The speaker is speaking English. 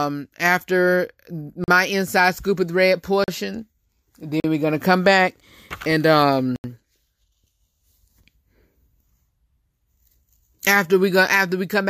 after my inside scoop of the red portion, then we're going to come back and um after we go after we come